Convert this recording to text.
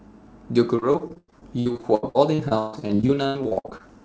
Duku Road Yew Hua Boarding House and Yunnan Walk